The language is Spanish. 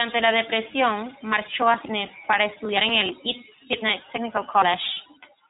Durante la depresión, marchó a Sídney para estudiar en el East Sydney Technical College.